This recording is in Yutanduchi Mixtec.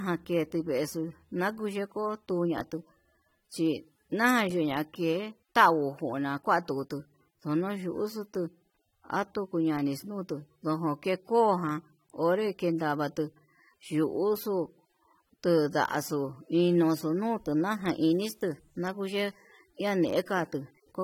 keti veexu, nakuneko tuñatuu chí naja tuya'a ke'e tau njuna natutu ndono yuu uxuu tuu, atux ñani nutu ndojón ke'e ko'o ján onré kendavatu yuu uxuu tundaxu inoxu nutu naján nixto nakuye iha ne'e katuu